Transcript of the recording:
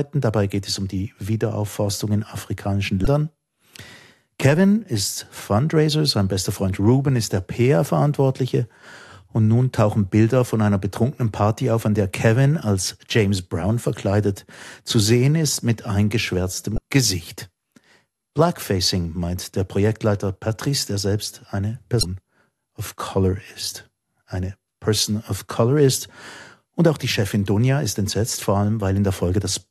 Dabei geht es um die Wiederaufforstung in afrikanischen Ländern. Kevin ist Fundraiser, sein bester Freund Ruben ist der PR-Verantwortliche. Und nun tauchen Bilder von einer betrunkenen Party auf, an der Kevin als James Brown verkleidet zu sehen ist mit eingeschwärztem Gesicht. Blackfacing, meint der Projektleiter Patrice, der selbst eine Person of Color ist. Eine Person of Color ist. Und auch die Chefin Dunja ist entsetzt, vor allem weil in der Folge das